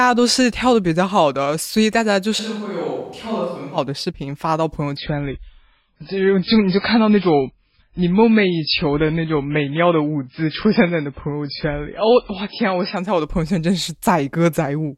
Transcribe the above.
的都是跳的比较好的，所以大家就是会有跳的很好的视频发到朋友圈里，就就你就看到那种。你梦寐以求的那种美妙的舞姿出现在你的朋友圈里哦，哇天！我想起来，我的朋友圈真是载歌载舞，